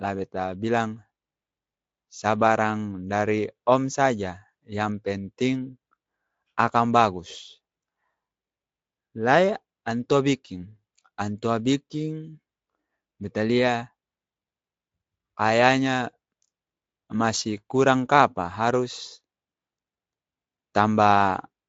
La beta bilang sabarang dari om saaja yang penting akang bagus la e antua biking antua biking, beta lia kaya nya masih kurang kaapa, harus tamba